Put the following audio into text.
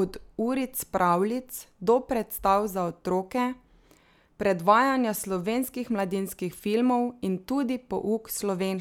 od uric pravljic do predstav za otroke, predvajanja slovenskih mladinskih filmov in tudi pouk